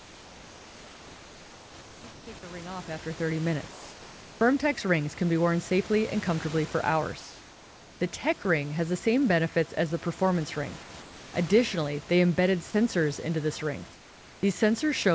No need to interrupt sex play. No need to take the ring off after 30 minutes. FirmTech's rings can be worn safely and comfortably for hours. The tech ring has the same benefits as the performance ring. Additionally, they embedded sensors into this ring. These sensors show